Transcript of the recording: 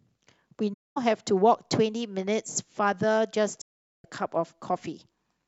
we have to walk twenty minutes farther just to cup of coffee